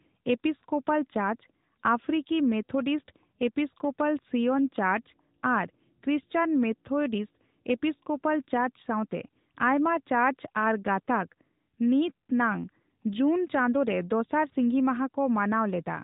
Episcopal church, African Methodist Episcopal Zion church ᱟᱨ Christian Methodist Episcopal church ᱥᱟᱣᱛᱮ ᱟᱭᱢᱟ church ᱟᱨ ᱜᱟᱛᱟᱠ, ᱱᱤᱛᱱᱟᱝ ᱡᱩᱱ ᱪᱟᱸᱫᱳ ᱨᱮ ᱫᱚᱥᱟᱨ ᱥᱤᱸᱜᱤ ᱢᱟᱦᱟ ᱠᱚ ᱢᱟᱱᱟᱣ ᱞᱮᱫᱟ ᱾